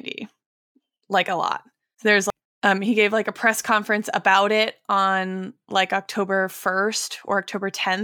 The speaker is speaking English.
Like a lot. there's um, he gave like a press conference about it on like October 1st or October 10th